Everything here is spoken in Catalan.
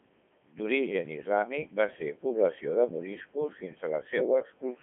D'origen islàmic, va ser població de moriscos fins a la seua expulsió.